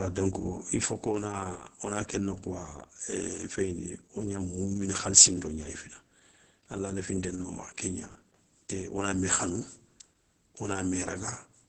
donko ilfok wona wona ké nokhouwa féyindi, wo gna moumini khalsinto gnay fina, al léfinté gno makha ké gna, té wona mé khanou, wona mé raga,